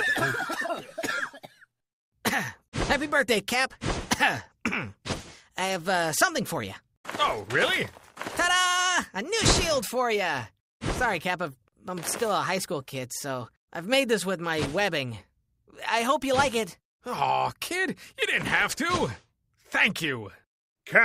Cap. Happy birthday, Cap. I have uh, something for you. Oh, really? Ta-da! A new shield for you. Sorry, Cap. i am still a high school kid, so I've made this with my webbing. I hope you like it. Aw, oh, kid, you didn't have to. Thank you.